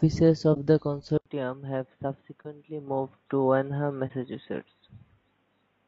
offices of the Consortium have subsequently moved to Wenham, Massachusetts.